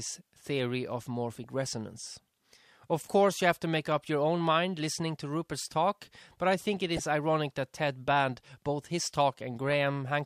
his theory of morphic resonance. Of course, you have to make up your own mind listening to Rupert's talk, but I think it is ironic that Ted banned both his talk and Graham